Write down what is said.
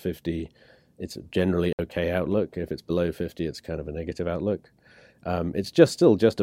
50, it's generally okay outlook. If it's below 50, it's kind of a negative outlook. Um, it's just still just